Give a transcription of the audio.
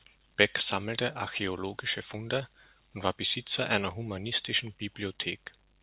Beck sammelte archäologische Funde und war Besitzer einer humanistischen Bibliothek.